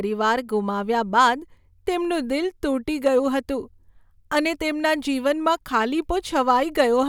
પરિવાર ગુમાવ્યા બાદ તેમનું દિલ તૂટી ગયું હતું અને તેમના જીવનમાં ખાલીપો છવાઈ ગયો